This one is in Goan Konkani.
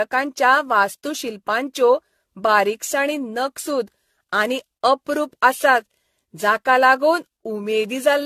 स्मारकांच्या वास्तुशिल्पांच्यो बारिकसाणी नकसूद आनी अपरूप आसात, जाका लागून उमेदी जाल्लें